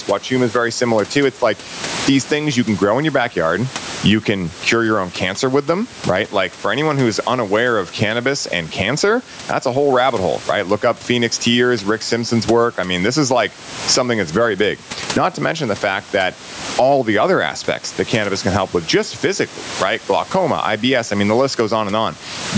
Wachuma is very similar too. It's like, these things you can grow in your backyard. You can cure your own cancer with them, right? Like for anyone who's unaware of cannabis and cancer, that's a whole rabbit hole, right? Look up Phoenix Tears, Rick Simpson's work. I mean, this is like something that's very big. Not to mention the fact that all the other aspects that cannabis can help with just physically, right? Glaucoma, IBS, I mean, the list goes on and on.